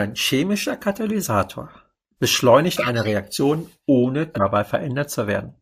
ein chemischer Katalysator beschleunigt eine Reaktion, ohne dabei verändert zu werden.